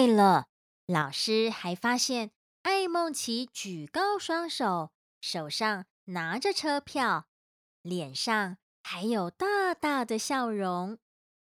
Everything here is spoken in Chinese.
了，老师还发现艾梦琪举高双手，手上拿着车票，脸上。还有大大的笑容，